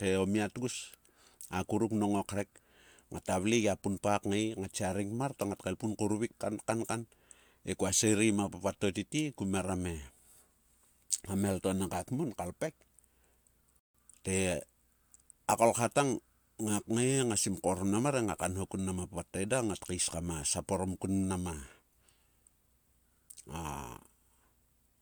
he o mia tgus, akuruk nong o krek. ngata vle gia punpa kngae, ngatsia ring pmar to ngat kaelpum kauruvik kan kan ka he kua sirei ma apapat to tete ku meram a mhel to nangga kmon ka lpek, te a kolkha tang nga kngae ngasim kornam mar e ngaka nho kun nam apapat to eda. ngat kais kama sap orom kun mnam.